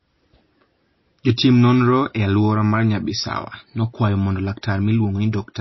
Jotim nonro e alwora mar Nyabisawa nokwayo mondo laktar miluongo ni Dr.